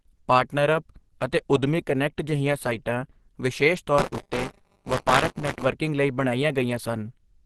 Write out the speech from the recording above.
PartnerUp ਅਤੇ ਉੱਦਮੀ connect ਜਿਹੀਆਂ ਸਾਈਟਾਂ ਵਿਸ਼ੇਸ਼ ਤੌਰ ਉੱਤੇ ਵਪਾਰਕ ਨੈੱਟਵਰਕਿੰਗ ਲਈ ਬਣਾਈਆਂ ਗਈਆਂ ਸਨ।